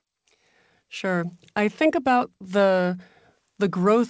Sure, I think about the the growth